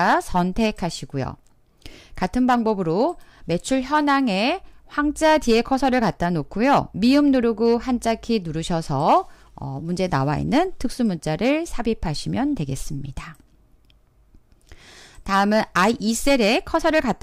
선택하시고요. 같은 방법으로 매출 현황에 황자 뒤에 커서를 갖다 놓고요. 미음 누르고 한자키 누르셔서 어, 문제 나와 있는 특수문자를 삽입하시면 되겠습니다. 다음은 I2셀에 커서를 갖다